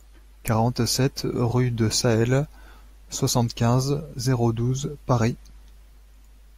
quarante-sept rue du Sahel, soixante-quinze, zéro douze, Paris